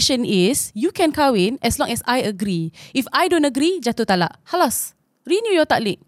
is you can kahwin as long as I agree. If I don't agree, jatuh talak. Halas. Renew your talik.